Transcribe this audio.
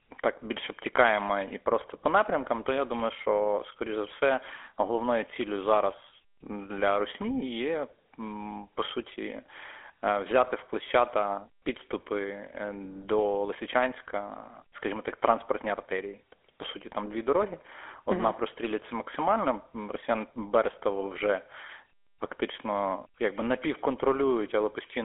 так більш обтікаємо і просто по напрямкам, то я думаю, що, скоріш за все, головною ціллю зараз для Русні є по суті. Е, взяти в клещата підступи е, до Лисичанська, скажімо так, транспортні артерії. По суті, там дві дороги. Одна mm-hmm. прострілюється максимально. Росіян Берестово вже фактично якби напівконтролюють, але постійно